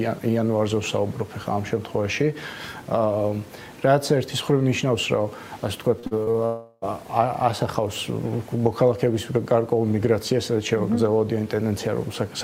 იანვარზე ვსაუბრობ ხო ამ შემთხვევაში. აა რაც ერთის ხრივ ნიშნავს, რომ ასე ვთქვათ, ასახავს მოქალაქეების გარკვეულ მიგრაციას, სადაც შეგრძელოდიან ტენდენცია რომ